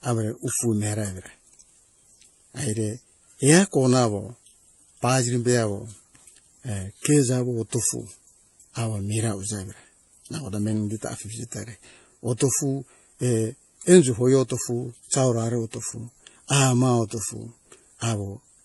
awo ufu mera ra aire ehako navo paziri be awo err ke jawo otofu awa mirau ujaura nangota meni unduta afiji tari otofu err enjo foio otofu sau ra ro otofu auma otofu awo